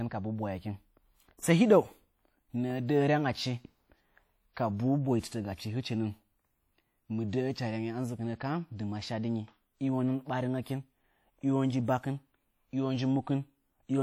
kabuu bwayakin? Sə hiɗou nəə də'ə ryangachi kabuv boitɨrə gachi, mɨ də'ə hɨcha rengə, ɨnzɨnɨnə kam iwo nji baningətə, dɨma shadɨnyi? Iwonji bakɨn, iwo nji mukɨn iwo